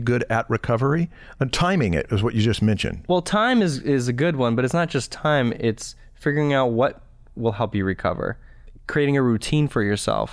good at recovery? And uh, timing it is what you just mentioned. Well, time is is a good one, but it's not just time. It's figuring out what will help you recover, creating a routine for yourself